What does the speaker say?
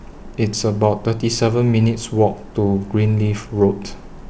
It's about thirty seven minutes' Walk to Greenleaf Road